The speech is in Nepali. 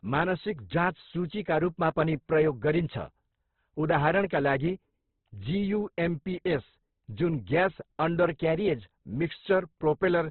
मानसिक जाँच सूचीका रूपमा पनि प्रयोग गरिन्छ, उदाहरणका लागि, जियुएमपिएस, जुन ग्यास अन्डरक्यारिएज मिक्सचर प्रोपेलर